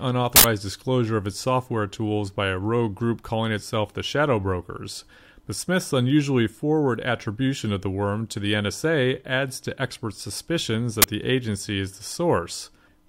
unauthorized disclosure of its software tools by a rogue group calling itself the Shadow Brokers. The Smiths' unusually forward attribution of the worm to the NSA adds to expert suspicions that the agency is the source.